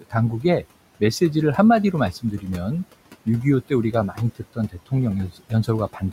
당국의 메시지를 한마디로 말씀드리면 6.25 때 우리가 많이 듣던 대통령 연설과